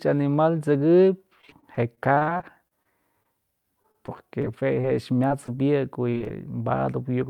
animal t'sëkëbyë je'e ka'a porque jue je'e myat'sëp yë ko'o yë badëp